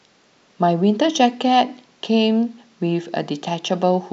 my winter jacket came with a detachable